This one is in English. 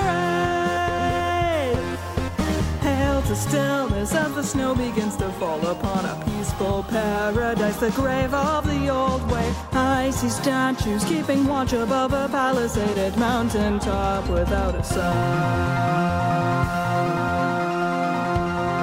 stillness as the snow begins to fall upon a peaceful paradise, the grave of the old way. I see statues keeping watch above a palisaded mountain top without a sign.